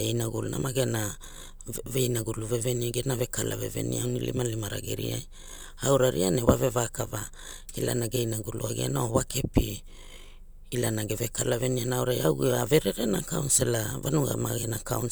e inagulu na wa gena ve inagulu veveni ge kala veveni aunilimalima ra geriai awarina ne wa vevovevouaua ilana ge inagulu agiana or wa kepi ilana geve kala veniana auai au a vererena councillor vanuga ma gera